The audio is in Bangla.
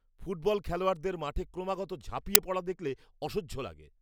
ফুটবল খেলোয়াড়দের মাঠে ক্রমাগত ঝাঁপিয়ে পড়া দেখলে অসহ্য লাগে।